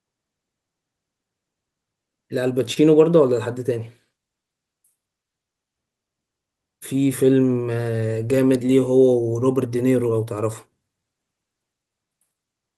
الباتشينو برضه ولا لحد تاني في فيلم آه، جامد ليه هو وروبرت دينيرو لو تعرفه